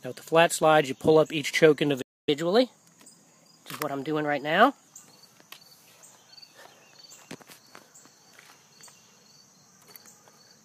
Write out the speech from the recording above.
Now with the flat slides, you pull up each choke individually, which is what I'm doing right now.